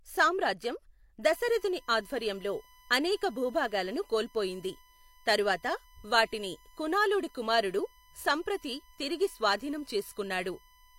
సామ్రాజ్యం దశరథుని ఆధ్వర్యంలో అనేక భూభాగాలను కోల్పోయింది, తరువాత వాటిని కునాలుడి కుమారుడు సంప్రతి తిరిగి స్వాధీనం చేసుకున్నాడు.